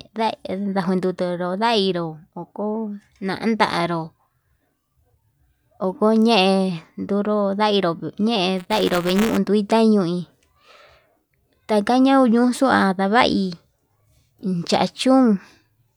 nda ndajunero kuaido, koko nantanro oko yee ndairu veduta ñoi taka ñuu uñuxua ndavai chachún